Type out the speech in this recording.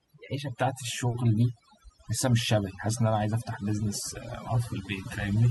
بتاعت الشغل دي حاسسها مش شبهي حاسس ان انا عايز افتح بيزنس آه، واقعد في البيت فاهمني